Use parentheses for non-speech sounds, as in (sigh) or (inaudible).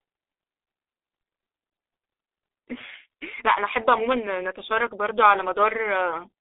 (laughs) لا انا احب عموما نتشارك برضو على مدار